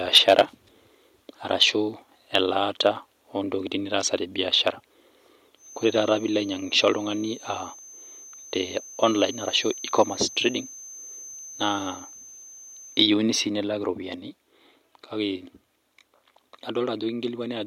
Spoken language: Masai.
biashara ashuu elaata oontokin nitaasa te biashara ore taata piilo ainyiang'isho oltung'ani naa te online arashuu te e-commerce trading ,naa eyieuni sii nilak iropiyani kake adoolta ajo kinkilikwani